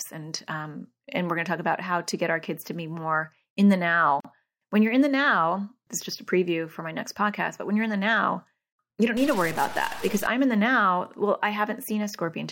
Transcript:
And um, and we're going to talk about how to get our kids to be more in the now. When you're in the now, this is just a preview for my next podcast, but when you're in the now, you don't need to worry about that because I'm in the now. Well, I haven't seen a scorpion